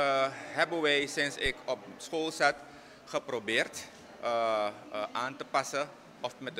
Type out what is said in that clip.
eh, hebben wij sinds ik op school zat geprobeerd aan te passen of met